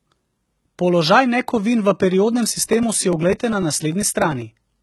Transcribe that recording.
Položaj nekovin v periodnem sistemu si oglejte na naslednji strani!